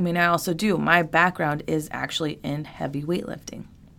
mean I also do. My background is actually in heavy weightlifting.